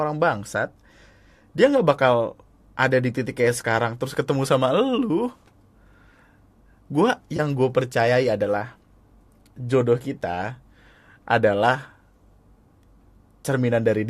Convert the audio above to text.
bangsat dia nggak bakal ada di titik kayak sekarang terus ketemu sama lu gue yang gue percayai adalah jodoh kita adalah cerminan dari